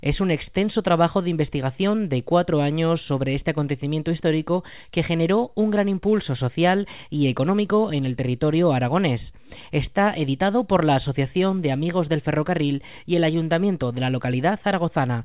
es un extenso trabajo de investigación de cuatro años sobre este acontecimiento histórico que generó un gran impulso social y económico en el territorio aragonés. Está editado por la Asociación de Amigos del Ferrocarril y el Ayuntamiento de la localidad zaragozana.